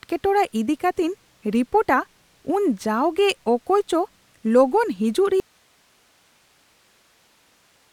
ᱮᱴᱠᱮᱴᱚᱲᱮ ᱤᱫᱤ ᱠᱟᱛᱮᱧ ᱨᱤᱯᱳᱴᱟ ᱩᱱ ᱡᱟᱣᱜᱮ ᱚᱠᱚᱭᱪᱚ ᱞᱚᱜᱚᱱ ᱦᱤᱡᱩᱜ